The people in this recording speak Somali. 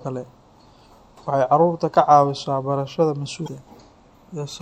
kale, waxay carruurta ka caawisaa barashada mas'uuliyadda iyo